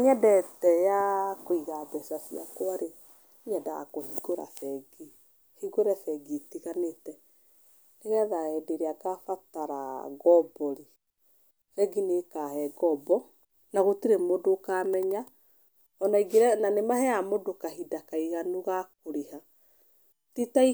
nyendete ya kũiga mbeca ciakwa rĩ, nyendaga kũhingũra bengi. Hingũre bengi itiganĩte, nĩ getha hĩndĩ ĩrĩa ngabatara ngombo rĩ, bengi nĩ ĩkahe ngombo na gũtirĩ mũndũ ũkamenya, na nĩ maheaga mũndũ kahinda kaiganu ga kũrĩha. Ti ta